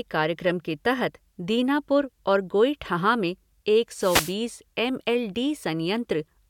कार्यक्रम के तहत दीनापुर और गोइठहां में एक सौ बीस एम एल डी संयंत्र